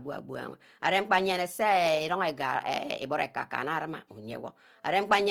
bu-abu enwe arem gba ateneirong garri eh iburu aka-kan mma ruma iyorwor arem gba